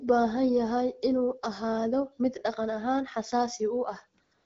baahan yahay inuu ahaado mid dhaqan ahaan xasaasi u ah.